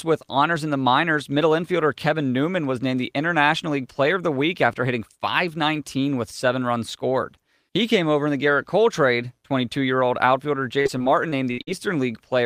with honors in the minors. Middle infielder Kevin Newman was named the International League Player of the Week after hitting 519 with seven runs scored. He came over in the Gerrit Cole trade. 22 year old outfielder Jason Martin named the Eastern League Player